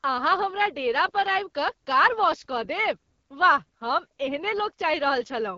अहाँ हमरा डेरा पर आबि कऽ कार वाश कऽ देब? वाह, हम एहने लोक चाहि रहल छलहुँ।